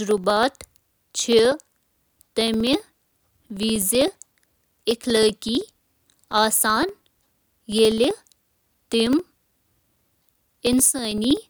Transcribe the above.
خطوط چِھ اتھ مفروضس پیٹھ کٲم کران زِ جانورن ہنٛد تجربہٕ چُھ انسانن